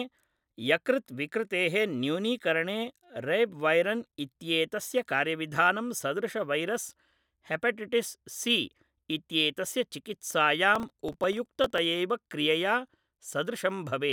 यकृत् विकृतेः न्यूनीकरणे रैबवैरन् इत्येतस्य कार्यविधानं सदृशवैरस् हेपटिटिस् सि इत्येतस्य चिकित्सायां उपयुक्ततयैव क्रियया सदृशं भवेत्